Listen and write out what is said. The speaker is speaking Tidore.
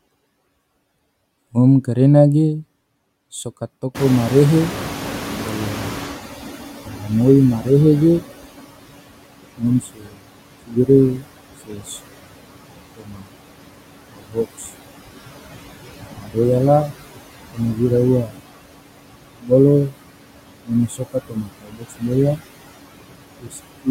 ngom kare na ge soka toko marehe bolo ngaramoi ma rehe ge. ngom segure se es toma kalbox madoya la ena jira ua bolo ngone soka toma kolbox madoya es